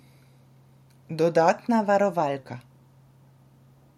Dodatna varovalka.